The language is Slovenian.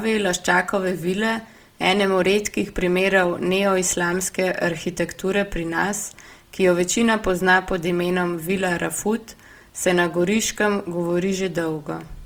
Laščakove vile, enemu redkih primerov neoislamske arhitekture pri nas, ki jo večina pozna pod imenom vila Rafut, se na Goriškem govori že dolgo.